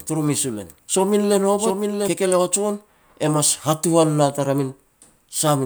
turu mes u len, so min len hovot kekeleo a jon, e mas hatuhan na tara min sah min